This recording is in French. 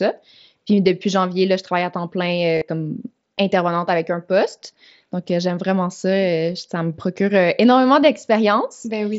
ça. Puis depuis janvier, là, je travaille à temps plein euh, comme intervenante avec un poste. Donc, j'aime vraiment ça. ça me procure énormément d'expérience. Ben oui,